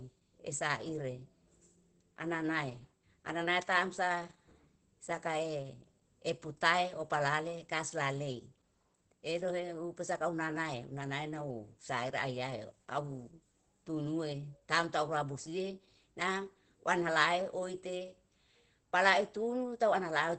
esaire ana nae tamsa sakae eputae opalale kaslale eruehu pusaka unanae, unanae u saire ayai auw tunue tamta uhrabu sie na wanha lae oite pala etunu tau ana laute